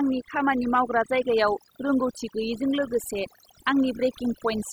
आंनि खामानि मावग्रा जायगायाव रोंग'थि गैयैजों लोगोसे आंनि ब्रेकिं पइन्टसिम